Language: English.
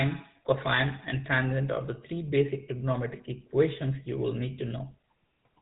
Sine, cosine and tangent are three basic trigonometric equations you'll need to know.